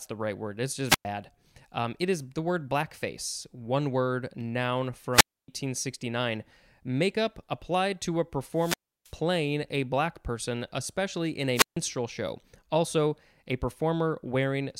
the right word. It's just bad. Um, it is the word blackface, one word noun from 1869. Makeup applied to a performer playing a black person, especially in a minstrel show. Also, a performer wearing